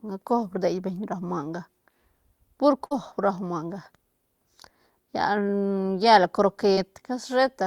manga cob rdei beñ rau manga pur cob rau manga lla llel croquet casi sheta